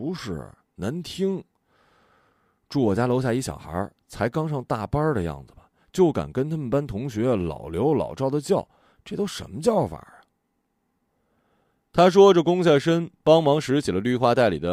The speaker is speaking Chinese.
是难听。住我家楼下一小孩儿，才刚上大班的样子吧，就敢跟他们班同学老刘老赵的叫，这都什么叫法啊？他说着，躬下身帮忙拾起了绿化带里